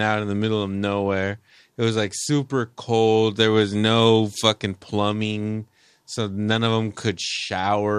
out in the middle of nowhere it was like super cold. There was no fucking plumbing, so none of them could shower.